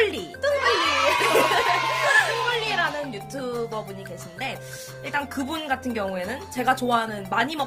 뚱블리. 뚱블리. 뚱블리라는 유튜버 분이 계신데 일단 그분 같은 경우에는 제가 좋아하는 많이